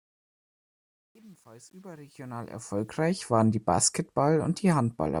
Ebenfalls überregional erfolgreich waren die Basketball- und die